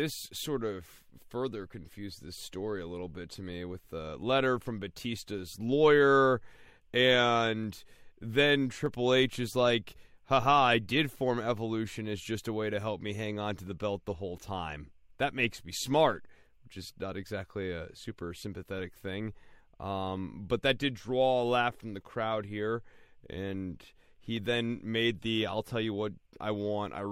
sort of further confused this story a little bit to me with the letter from Batista's lawyer, and then Triple H is like, haha, I did form Evolution as just a way to help me hang on to the belt the whole time. That makes me smart, which is not exactly a super sympathetic thing. Um, but that did draw a laugh from the crowd here, and he then made the "I'll tell you what I want, I